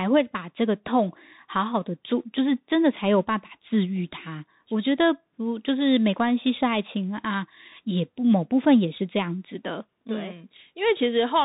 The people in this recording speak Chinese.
会把这个痛好好的住，就是真的才有办法治愈它。我觉得不就是没关系是爱情啊，也不某部分也是这样子的。对，因为其实后